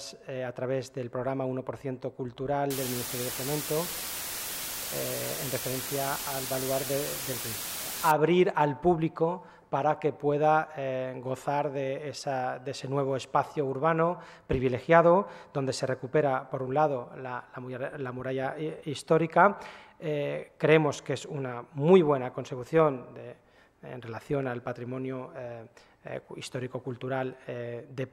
a través del programa 1% Cultural del Ministerio de Fomento, en referencia al baluar del Príncipe abrir al público para que pueda eh, gozar de, ese nuevo espacio urbano privilegiado, donde se recupera, por un lado, la, muralla, histórica. Eh, creemos que es una muy buena consecución en relación al patrimonio eh, histórico-cultural de